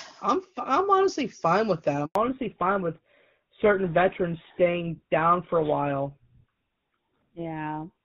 I'm I'm honestly fine with that. I'm honestly fine with certain veterans staying down for a while. Yeah.